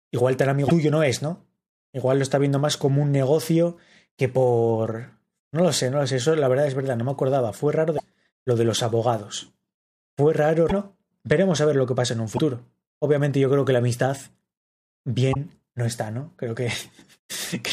igual tan amigo tuyo no es, ¿no? Igual lo está viendo más como un negocio que por no lo sé, no lo sé, eso la verdad es verdad, no me acordaba, fue raro lo de los abogados. Fue raro, bueno, veremos a ver lo que pasa en un futuro. Obviamente yo creo que la amistad bien no está, ¿no? Creo que,